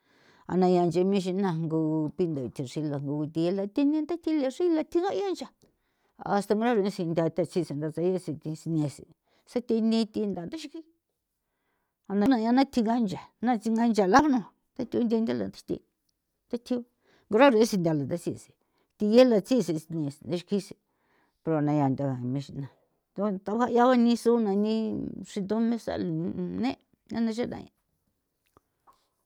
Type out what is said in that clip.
ana nyaa nche ixi na ngu pindo tsixila ngu thiye la thi ntha xila tjiga'ia ncha hasta ngara sintha tha tsi see ntha the tsise niese setini thi ntha taxikji. A na ya na tiga ncha na tsinga ncha larno the thuin nche nche la tji the tjiu ko ra xruin ntha lan ntha nchise thie la chise ee kise pero neia ntha mexi'na ntha gua 'ia nisuna ni xrito mesa ne ane xetain.